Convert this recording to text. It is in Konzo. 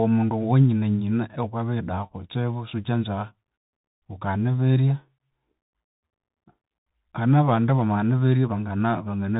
mundu wanyinenyine iwukabiyidagha kutsibu siwukyanza wukaghana ibirya. Hane abandi bamaghana ebirya bangana